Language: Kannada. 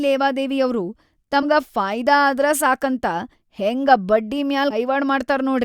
ಲೇವಾದೇವಿಯವ್ರು ತಮಗ ಫಾಯಿದಾ ಆದ್ರ ಸಾಕಂತ ಹೆಂಗ ಬಡ್ಡಿಮ್ಯಾಲ್ ಕೈವಾಡ್ ಮಾಡ್ತಾರ್ ನೋಡ್ರಿ.